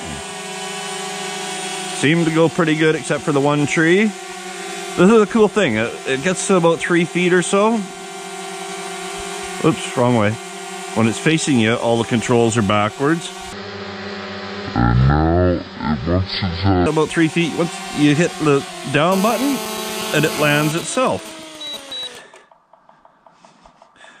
seemed to go pretty good except for the one tree. This is a cool thing. It, it gets to about three feet or so. Oops, wrong way. When it's facing you, all the controls are backwards. And now, it, once it's at about three feet, once you hit the down button, and it lands itself.